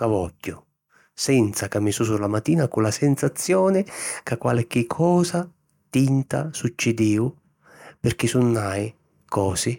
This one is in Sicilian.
vogghiu, senza ca mi susu la matina cu la sensazioni ca qualchi cosa tinta succidìu pirchì sunnai cosi